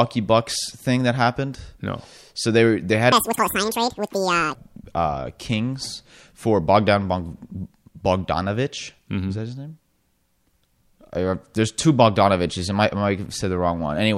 Bucks thing that happened? No. So they were, they had a what's called a sign and trade with the uh, uh, Kings for Bogdan Bog, Bogdanovich. Mm-hmm. Is that his name? I, uh, there's two Bogdanoviches. I might, I might have said the wrong one. Anyways,